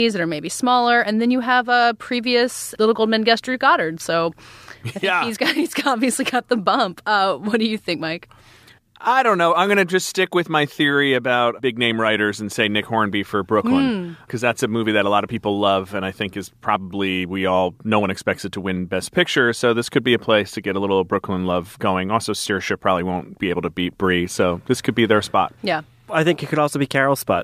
that are maybe smaller, and then you have a previous Little Gold Men guest Drew Goddard. So I yeah. he's got he's obviously got the bump. Uh, what do you think, Mike? I don't know. I'm going to just stick with my theory about big name writers and say Nick Hornby for Brooklyn because hmm. mm. that's a movie that a lot of people love and I think is probably we all no one expects it to win Best Picture. So this could be a place to get a little Brooklyn love going. Also, Saoirse probably won't be able to beat Brie, so this could be their spot. Yeah, I think it could also be Carol. spot.